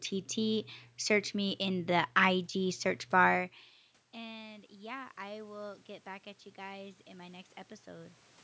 T T. Search me in the IG search bar. And yeah, I will get back at you guys in my next episode.